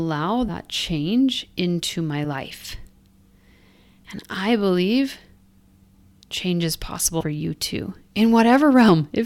allow that change into my life. And I believe change is possible for you too, in whatever realm. If